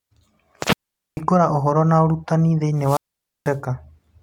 Kũhingũra Ũhoro na Ũrutani thĩinĩ ithondeka